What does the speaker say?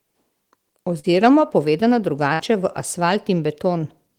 Oziroma, povedano drugače, v asfalt in beton.